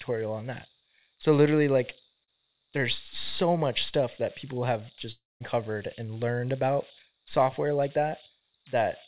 tutorial on that. So, literally, like, there's so much stuff that people have just uncovered and learned about software like that that